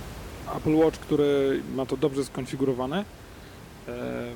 Apple Watch, który ma to dobrze skonfigurowane,